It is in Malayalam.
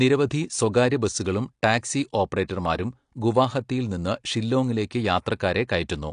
നിരവധി സ്വകാര്യ ബസുകളും ടാക്സി ഓപ്പറേറ്റർമാരും ഗുവാഹത്തിയിൽ നിന്ന് ഷില്ലോങ്ങിലേക്ക് യാത്രക്കാരെ കയറ്റുന്നു.